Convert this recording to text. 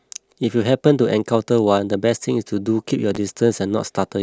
if you happen to encounter one the best thing to do is to keep your distance and not startle